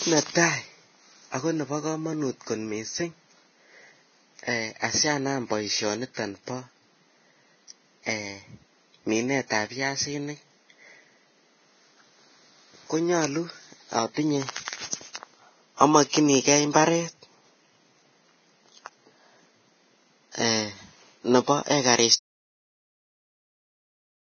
netai ako Nebo kamanut kit missing asianam boisyoni bo minet ab biasinik konyolu amakyanikei mbaret Nebo agot ekarisiek